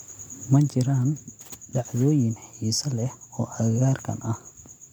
ma jiraan dhacdooyin xiiso leh oo agagaarkan ah